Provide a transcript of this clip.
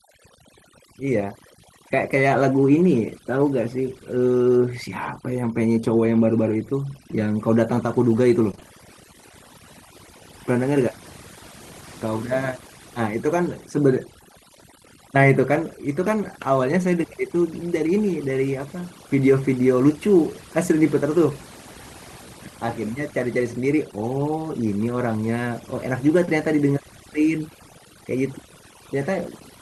Iya. Kayak kayak lagu ini, tahu gak sih? Eh siapa yang penyanyi cowok yang baru-baru itu, yang kau datang tak kuduga itu loh. Pernah denger gak? Kau udah. Nah itu kan seben. Nah itu kan itu kan awalnya saya dengar itu dari ini, dari apa? Video-video lucu kan sering diputar tuh. Akhirnya cari-cari sendiri. Oh ini orangnya. Oh enak juga ternyata didengerin kayak gitu. Ternyata